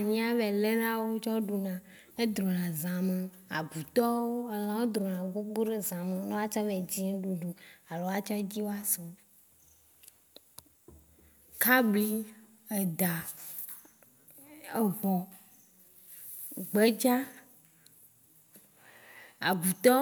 mlanyia, evɛ ke na wo tsɔ ɖu na. Edrona zã me. Agutɔ wo, elã wo drona gbogbo ɖe zã me ne wa tsã yi dzi ŋuɖuɖu alo wa tsã dzi wa se. Kabli, edã, eʋɔ̃, gbe tsã, agutɔ,